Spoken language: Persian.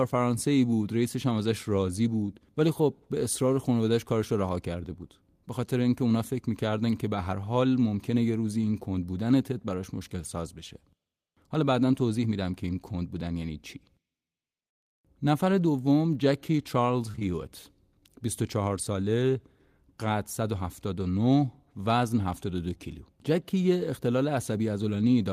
فرانسه ای بود رئیسش هم ازش راضی بود ولی خب به اصرار خانوادهش کارش رو رها کرده بود به خاطر اینکه اونا فکر میکردن که به هر حال ممکنه یه روزی این کند بودن تد براش مشکل ساز بشه حالا بعدا توضیح میدم که این کند بودن یعنی چی نفر دوم جکی چارلز هیوت 24 ساله قد 179 وزن 72 کیلو جکی یه اختلال عصبی ازولانی